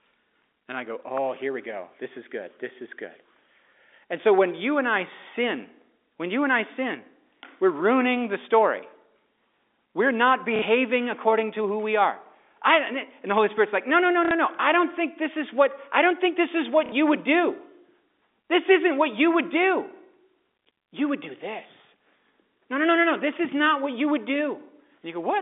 And I go, oh, here we go. This is good. This is good. And so when you and I sin, when you and I sin, we're ruining the story. We're not behaving according to who we are. I, and the Holy Spirit's like, no, no, no, no, no. I don't think this is what I don't think this is what you would do. This isn't what you would do. You would do this. No, no, no, no, no. This is not what you would do. And you go, what?